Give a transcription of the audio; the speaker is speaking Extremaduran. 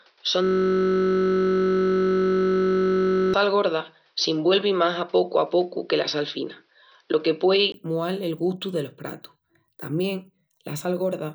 son sal gorda s'insuelvi más a pocu a pocu que la sal fina, lo que puei mual el gustu delos pratus. Tamién, la sal gorda